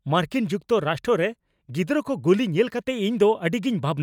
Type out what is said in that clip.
ᱢᱟᱨᱠᱤᱱ ᱡᱩᱠᱛᱚᱨᱟᱥᱴᱚ ᱨᱮ ᱜᱤᱫᱽᱨᱟᱹ ᱠᱚ ᱜᱩᱞᱤ ᱧᱮᱞ ᱠᱟᱛᱮ ᱤᱧᱫᱚ ᱟᱹᱰᱤᱜᱤᱧ ᱵᱷᱟᱵᱽᱱᱟ